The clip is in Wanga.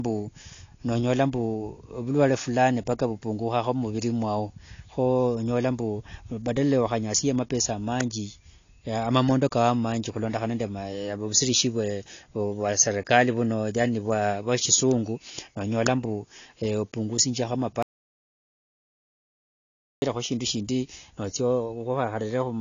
mbu, nonyola mbu ovulwale fulani mpaka mpungukha mumuviri mwao. Kho onyola mbu badala ya uwakhanyasie mapesa amanji, amamondo kao amanji khulondekhana nende vushirishi vya serikali vuno, yani vwa shisungu, nonyola mbu opungisinjiakho mapato shindu shindi nothia uwakharere